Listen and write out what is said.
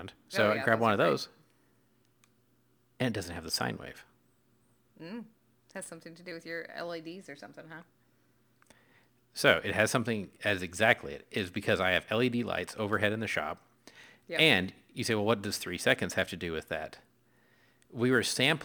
So oh, yeah, I grab one of those, great. and it doesn't have the sine wave. Mm. Has something to do with your LEDs or something, huh? So it has something as exactly it is because I have LED lights overhead in the shop. Yep. And you say, well, what does three seconds have to do with that? We were sampling,